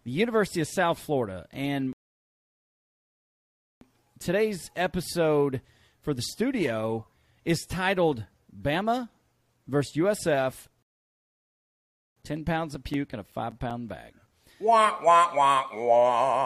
the University of South Florida. And today's episode for the studio is titled Bama versus USF 10 pounds of puke in a five pound bag. Wah, wah, wah, wah.